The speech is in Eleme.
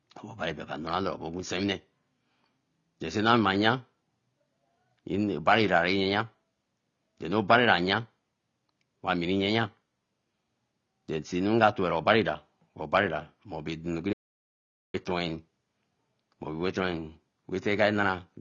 obari bie a noora oku sewine. do anu rah ma yan rai obari rah rah nanata, do nu obarira a yan, wa ami rin yan yan. there is anu rain ka toare-obari yah, mo bo etoin, mo bo etoin, e ka na